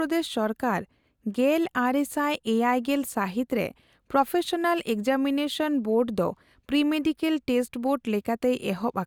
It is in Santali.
ᱯᱨᱚᱫᱮᱥ ᱥᱚᱨᱠᱟᱨ ᱜᱮᱞ ᱟᱨᱮ ᱥᱟᱭ ᱮᱭᱟᱭ ᱜᱮᱞ ᱥᱟᱹᱦᱤᱛᱨᱮ ᱯᱨᱚᱯᱷᱮᱥᱚᱱᱟᱞ ᱮᱠᱡᱟᱢᱤᱱᱮᱥᱚᱱ ᱵᱳᱨᱰ ᱫᱚ ᱯᱨᱤᱼᱢᱮᱰᱤᱠᱚᱞ ᱴᱮᱥᱴ ᱵᱳᱨᱰ ᱞᱮᱠᱟᱛᱮᱭ ᱮᱦᱚᱵᱽ